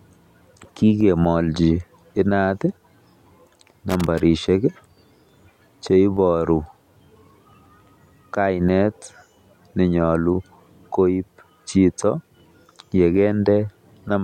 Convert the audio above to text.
kigemolchi inat nambarisiek che iboru kainet nenyolu koib chito ye kende